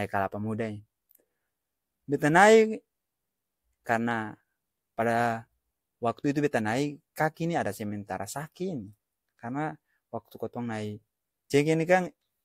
nae kalapa muda in. Beta nae karna pada waktu itu beta nai, kaki ni ada sementara saki ini, karna waktu kotong nai cengke ni kan'g,